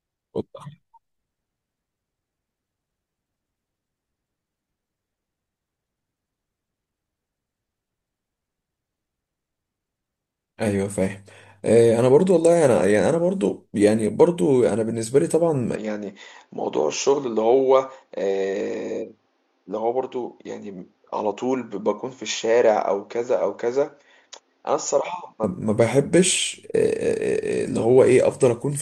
وضح. ايوه فاهم آه، انا برضو والله انا يعني انا برضو يعني برضو انا بالنسبه لي طبعا يعني موضوع الشغل اللي هو آه، اللي هو برضو يعني على طول ب- بكون في الشارع او كذا او كذا انا الصراحة ما ما بحبش آه، آه، آه، اللي هو ايه افضل اكون في